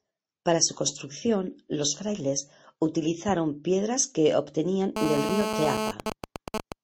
Para su construcción los frailes utilizaron piedras que obtenían del río Teapa.